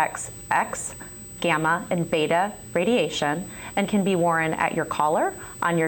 detects X, gamma, and beta radiation and can be worn at your collar, on your